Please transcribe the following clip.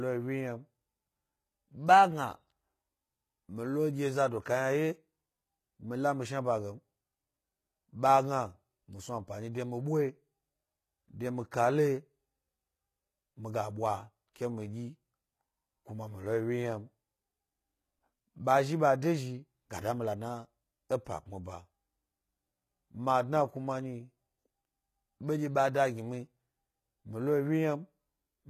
m, lo ɗye zabo kayna wye mi la mi shwaba ga m. ba gna mi. Ba gna mi snu ampani de mi ɓwayi de mi kalayi miga ɓwa ke mi doi kuma mi lo wyi yna m. ɓa zhi ɓa de zhi ga da mi ladna e pa pmi ba. Ma dna kuma nyi, vwdye ɓa da gi mi, mi lo wyiyna m,